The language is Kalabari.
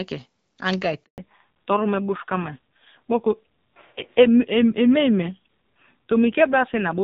ke angari toru bufkamai. Moku emein me tomi ke bra sua mabu